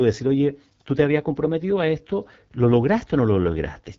de decir, oye, tú te habías comprometido a esto, ¿lo lograste o no lo lograste?